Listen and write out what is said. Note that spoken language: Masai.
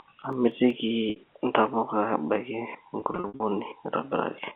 Amitiki ntapuka ebaiki enkulupuoni aitobiraki.